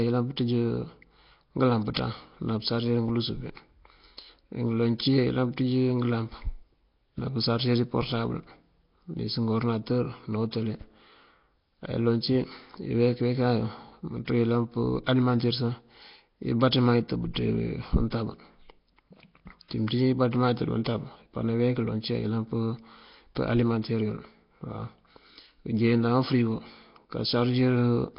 ayëlan pënţíj ngëlamp ţan ná pësarësir ngëlus ngí. Eloŋ cí ayëlan pënţíj ngëlamp ná pësarësir iporëtabël dí ngëworëdinatër ná utele. Eloŋ cí iyeek yeekëna imënţandana yun imëntee yí ayëlan pëwalimantir sá ibatimaŋ itëb ţí untab. Uncí mënţíj ibatimaŋ itëb ţí untab ipano iyeek iloŋ ací ayëlan pëwalimantir yël waw, injeejëna fërigo kasarësir